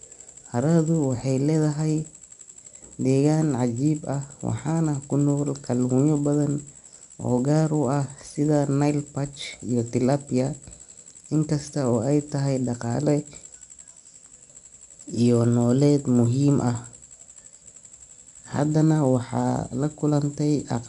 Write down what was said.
Haradu waxay leedahay deegaan cajiib ah, waxaana ku nool kalluunyo badan oo gaar u ah sida Nile perch iyo Tilapia. Inkasta oo ay tahay ilo dhaqaale iyo nololeed muhiim ah, haddana waxaa la kulantay